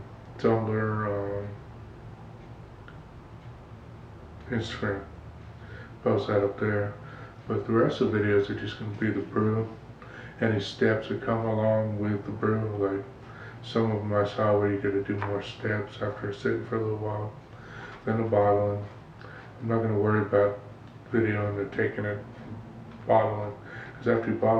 Tumblr, um, Instagram. Post that up there. But the rest of the videos are just gonna be the brew Any steps that come along with the brew, like some of them I saw where you got to do more steps after sitting for a little while, then a bottling. I'm not going to worry about videoing or taking it, bottling, because after you bottle,